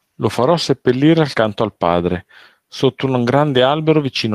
Lo farà seppellire accanto al padre, sotto un grande albero vicino